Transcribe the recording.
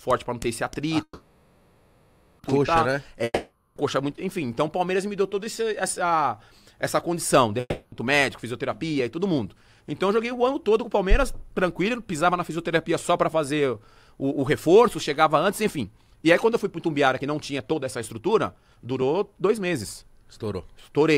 forte para não ter esse atrito. A coxa, né? coxa muito. Enfim, então o Palmeiras me deu toda essa, essa condição, departamento médico, fisioterapia e todo mundo. Então eu joguei o ano todo com o Palmeiras, tranquilo, pisava na fisioterapia só para fazer o, o reforço, chegava antes, enfim. E aí, quando eu fui pro Itumbiara, que não tinha toda essa estrutura, durou dois meses. Estourou. Estourei.